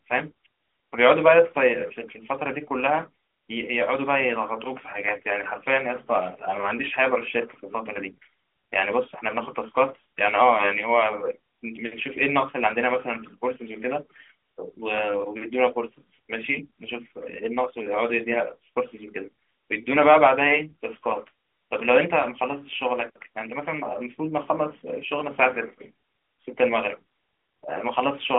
فاهم فبيقعدوا بقى يا اسطى في في الفتره دي كلها ي- يقعدوا بقى يضغطوك في حاجات يعني حرفيا يا اسطى انا ما عنديش حياه بره الشركه في الفتره دي يعني بص احنا بناخد تاسكات يعني اه يعني هو بنشوف ايه النقص اللي عندنا مثلا في الكورسز وكده و- وبيدونا كورسز ماشي نشوف ايه الناقص ويقعدوا يدينا في كورسز وكده ويدونا بقى بعدها ايه تاسكات طب لو انت ما خلصتش شغلك يعني انت مثلا المفروض ما تخلص شغل الساعه 6 6 المغرب آه، ما خلصتش